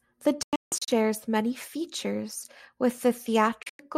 the dance shares many features with the theatrical